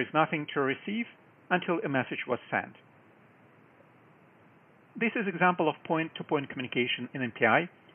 is nothing to receive until a message was sent. This is example of point-to-point -point communication in MPI